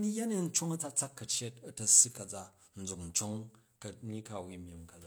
nu yya ni an cong a̱tsatsak ka̱ccet a̱ta̱ssu ka̱za nzuk n cong ka̱nyyi ka a wui myimm ka̱za